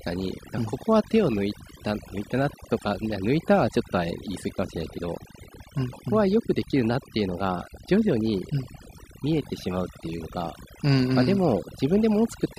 かにここは手を抜いた、うん、抜いたなとか抜いたはちょっと言い過ぎかもしれないけど、うんここはよくできるなっていうのが徐々に見えてしまうっていうのが、うんうん、まあ、でも自分で物作って